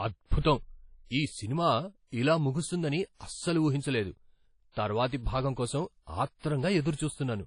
అద్భుతం! ఈ సినిమా ఇలా ముగుస్తుందని అస్సలు ఊహించలేదు. తర్వాతి భాగం కోసం ఆత్రంగా ఎదురుచూస్తున్నాను.